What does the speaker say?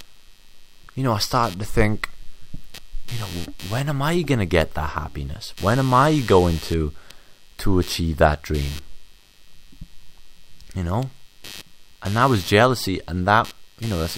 you know I started to think you know when am I going to get that happiness when am I going to to achieve that dream you know and that was jealousy and that you know, that's